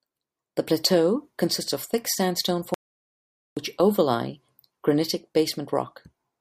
The plateau consists of thick sandstone which overlie granitic basement rock.